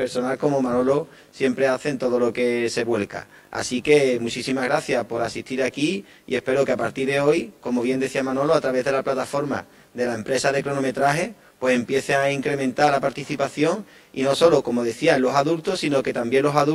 personal como Manolo siempre hace en todo lo que se vuelca. Así que muchísimas gracias por asistir aquí y espero que a partir de hoy, como bien decía Manolo, a través de la plataforma de la empresa de cronometraje, pues empiece a incrementar la participación y no solo, como decía, los adultos, sino que también los adultos